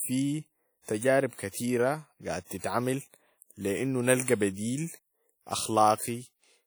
في تجارب كتيرة قاعد تتعمل لأنو نلقى بديل أخلاقي